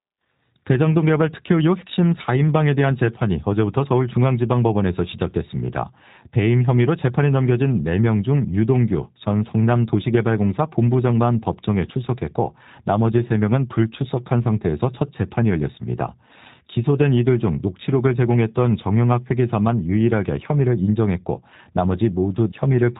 대장동 개발 특혜 의혹 핵심 4인방에 대한 재판이 어제부터 서울중앙지방법원에서 시작됐습니다. 배임 혐의로 재판에 넘겨진 4명 중 유동규 전 성남도시개발공사 본부장만 법정에 출석했고 나머지 3명은 불출석한 상태에서 첫 재판이 열렸습니다. 기소된 이들 중 녹취록을 제공했던 정영학 회계사만 유일하게 혐의를 인정했고 나머지 모두 혐의를